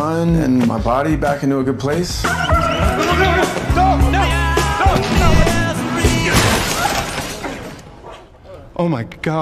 mind and my body back into a good place. Oh my God,